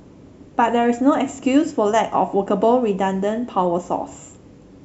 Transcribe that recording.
but there is no excuse for lack of workable redundant power source